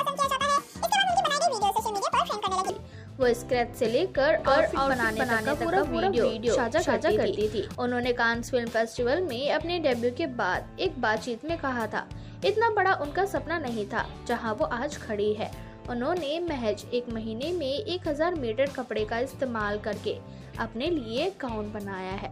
पसंद किया जाता है इसके बाद उनकी बनाई गई वीडियो सोशल मीडिया पर ट्रेंड करने लगी वो स्क्रैच से लेकर आउटफिट बनाने तक का पूरा वीडियो साझा करती थी उन्होंने कांस फिल्म फेस्टिवल में अपने डेब्यू के बाद एक बातचीत में कहा था इतना बड़ा उनका सपना नहीं था जहाँ वो आज खड़ी है उन्होंने महज एक महीने में 1000 मीटर कपड़े का इस्तेमाल करके अपने लिए गाउन बनाया है